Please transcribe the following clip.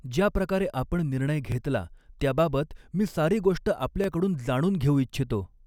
ज्या प्रकारे आपण निर्णय़ घेतला, त्याबाबत मी सारी गोष्ट आपल्याकडून जाणून घेऊ इच्छितो.